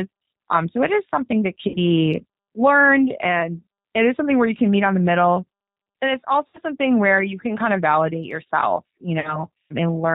Um, so it is something that can be learned and it is something where you can meet on the middle. And it's also something where you can kind of validate yourself, you know, and